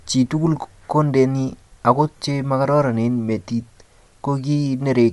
Chii tugul Kondeni okot che makararan metit ko ki nerekyo.